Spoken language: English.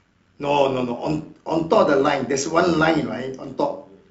no no no on on top of the line there's one line right on top